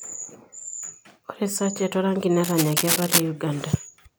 Ore Sachet waragi netanyaki apa te Uganda.